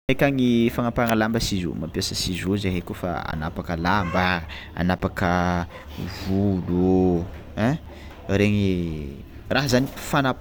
Aminay akagny fanapahana lamba ciseau zahay kôfa hanapaka lamba, hanapaka volo, hein regny raha zany